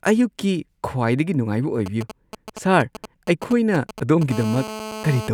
ꯑꯌꯨꯛꯀꯤ ꯈ꯭ꯋꯥꯏꯗꯒꯤ ꯅꯨꯡꯉꯥꯏꯕ ꯑꯣꯏꯕꯤꯌꯨ ꯫ ꯁꯔ, ꯑꯩꯈꯣꯏꯅ ꯑꯗꯣꯝꯒꯤꯗꯃꯛ ꯀꯔꯤ